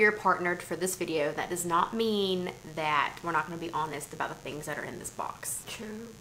are partnered for this video, that does not mean that we're not going to be honest about the things that are in this box. True